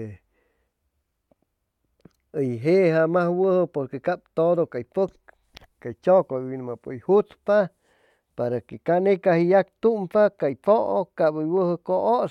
hʉy jeja maj wʉjʉ porque cap todo cay tzʉcʉywinmʉ hʉy jutpa para que caji ney caji hʉy yactuŋpa cay pʉʉc cap hʉy wʉjʉ cʉ